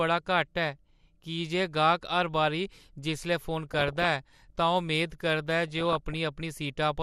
बड़ा घट्ट ऐ की जे गाह्‌क हर बारी जिसलै फोन करदा ऐ तां ओह् मेद करदा ऐ जे ओह् अपनी-अपनी सीटा